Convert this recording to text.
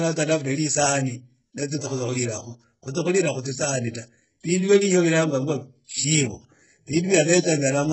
tsa labda rhisakhani ni tsio tsia khwalila khu na khwalila khu tisahani ta bindu byari ho bilangangwa shibo. binde bya langangwa